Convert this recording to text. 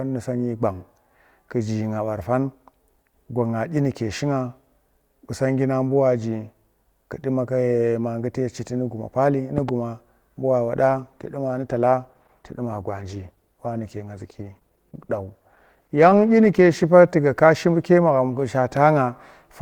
fanu sondyi gwang ku jii bar fan gwanga dyinuke shinga qusonggi na bu wa ji ku ndu ma nggut ye chiti nu guma pali, bu wa wada tudi ma nu tala tudi ma gwanji wa nuke nga zuki day, yang bu dyinuke tuga ka shiki buke magham bu shata nga